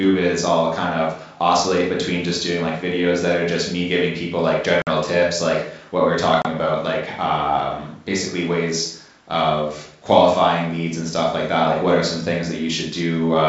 is I'll kind of oscillate between just doing like videos that are just me giving people like general tips, like what we were talking about, like um, basically ways of qualifying leads and stuff like that like what are some things that you should do uh,